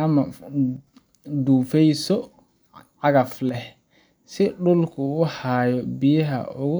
ama dhufeysyo cagaf leh, si dhulku u hayo biyaha ugana